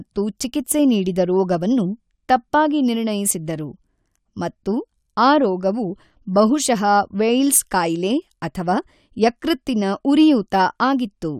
ಮತ್ತು ಚಿಕಿತ್ಸೆ ನೀಡಿದ ರೋಗವನ್ನು ತಪ್ಪಾಗಿ ನಿರ್ಣಯಿಸಿದ್ದರು, ಮತ್ತು ಆ ರೋಗವು ಬಹುಶಃ ವೈಲ್ಸ್ ಕಾಯಿಲೆ ಅಥವಾ ಯಕೃತ್ತಿನ ಉರಿಯೂತ ಆಗಿತ್ತು.